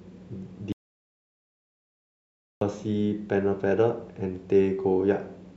Percy Pennefather and Tay Koh Yat